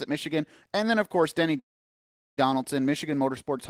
at Michigan. And then, of course, Denny Donaldson, Michigan Motorsports